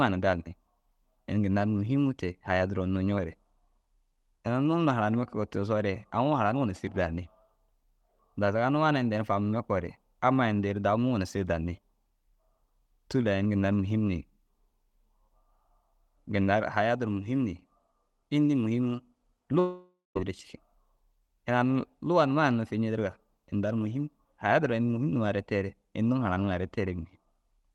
na gali ni. Ini ginna ru muhimuu te haya duro unnu ncoore. Ini unnu inda haranimme kege tigisoore aŋuu haraniŋiroo na sîri danni. Dazaga nuwaa na inda ini fahamimme kogoore amma ini dêri muuŋo na sîri danni. Tûlo ai ini ginna ru muhim ni ginna ru haya duro muhim ni. Înni muhim? Luga ncidirii cii. Ini ai unnu luga numa unnu fi ncidiriga inda ru muhim. Haya duro ini muhimuu aire teere ini nuu hananiŋare teere muhim.